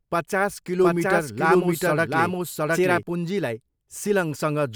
पचास किलोमिटर लामो सडकले चेरापुन्जीलाई सिलङसँग